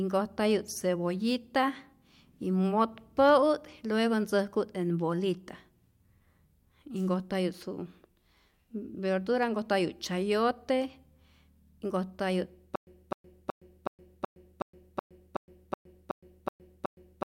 nkojtayu't cebollita y motpäu't luego ntzäjku't en bolita, y nkojtayu't je de verdura nkojtayu't chayote, nkojtayu't